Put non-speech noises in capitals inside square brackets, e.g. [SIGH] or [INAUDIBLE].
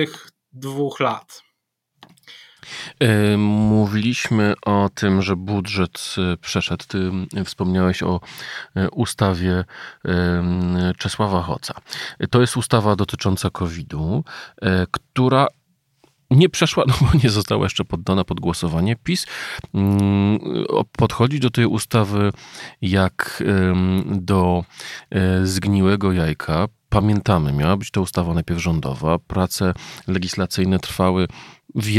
dwóch lat. Y, mówiliśmy o tym, że budżet y, przeszedł. Ty wspomniałeś o ustawie Czesława Hoca. To jest ustawa dotycząca COVID-u, która nie przeszła, [LAUGHS] no bo nie została jeszcze poddana pod głosowanie. PiS mm, podchodzi do tej ustawy jak do e, zgniłego jajka. Pamiętamy, miała być to ustawa najpierw rządowa, prace legislacyjne trwały wiele